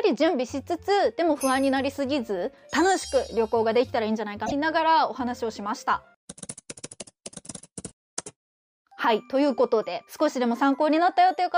り準備しつつでも不安になりすぎず楽しく旅行ができたらいいんじゃないかいながらお話をしました。はい。ということで、少しでも参考になったよという